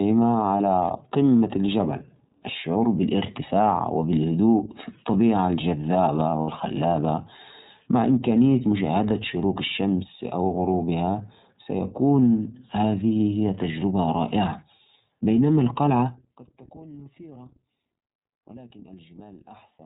قلعه عتيقه فيه جو تاريخي وحكايات ممتعة وكمان تحس أنك عايش في زمن ثاني في مناظر تكون رائعة وتقدر تستمتع بجو الغموض أما الخيمة على قمة جبل رغم جمال الطبيعة بس فيها تعب ومخاطر وأحب